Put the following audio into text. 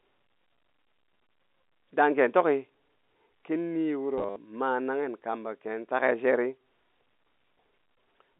dangke tokki ki nii wuroma nanghen kambonken take cheri